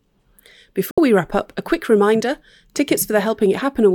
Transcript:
Before we wrap up, a quick reminder tickets for the Helping It Happen